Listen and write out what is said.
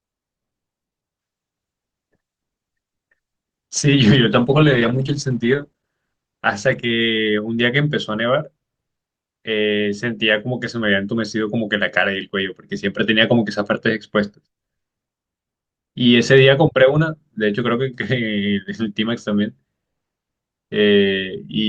Sí, yo, yo tampoco le veía mucho el sentido Hasta que un día que empezó a nevar, eh, sentía como que se me había entumecido como que la cara y el cuello, porque siempre tenía como que esas partes expuestas. Y ese día compré una, de hecho creo que, que el T-Max también, eh, y